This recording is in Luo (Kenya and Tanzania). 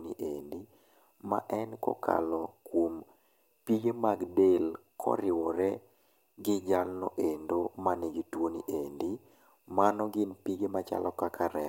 endi ma en kokalo kuom pige mag del ka oriwore kod jalno endo manigi twoni endi , mago gin pige machalo kaka